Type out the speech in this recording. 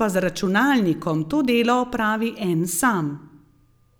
pa z računalnikom to delo opravi en sam.